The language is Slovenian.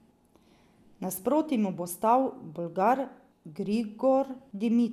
Nasproti mu bo stal Bolgar Grigor Dimitrov.